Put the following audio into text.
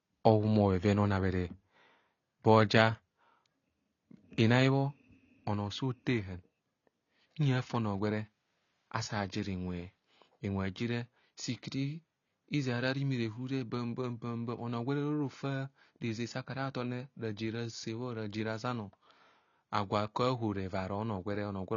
ohumo bheven onabhene bjo oja inai bho oni gwene asa ajer inwe. Inwe jire sa ikara izeng ara rimere hub re bam bam bam bam, onoo gwene ora ora ofa rezeb sa akuru athom re, raje rase bho, raje razan o, agwo akubho ahor evare onoo gwere, onoo gwere